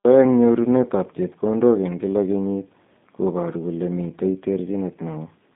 Ako eng nyorunet ab chepkondok eng kila kenyit ko baru kole mitei terchinet neo.